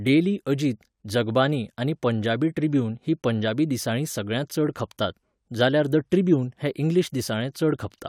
Daily Ajit, Jagbani आनी Punjabi Tribune हीं पंजाबी दिसाळीं सगळ्यांत चड खपतात, जाल्यार 'द ट्रिब्यून' हें इंग्लीश दिसाळें चड खपता.